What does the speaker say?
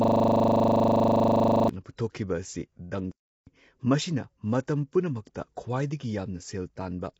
ꯄꯥꯛꯅ ꯄꯨꯊꯣꯛꯈꯤꯕꯁꯤ ꯗꯪꯒꯜꯅꯤ ꯫ ꯃꯁꯤꯅ ꯃꯇꯝ ꯄꯨꯝꯅꯃꯛꯇ ꯈ꯭ꯋꯥꯏꯗꯒꯤ ꯌꯥꯝꯅ ꯁꯦꯜ ꯇꯥꯟꯕ